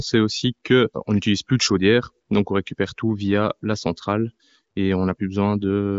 c'est aussi que on n'utilise plus de chaudière, donc on récupère tout via la centrale et on n'a plus besoin